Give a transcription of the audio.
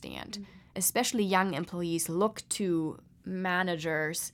understand. Mm-hmm. Especially young employees look to managers